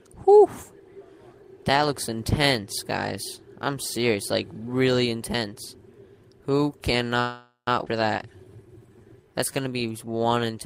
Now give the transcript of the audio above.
Whew! That looks intense, guys. I'm serious, like really intense. Who cannot for that? That's gonna be one intense